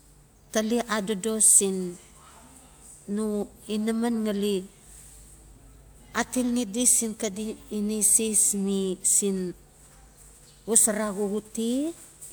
tali adodo siin no inaman ngali atingi siin xadi ineses mi siin xosara xuxute.